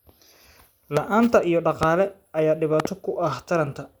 La'aanta ilo dhaqaale ayaa dhibaato ku ah taranta.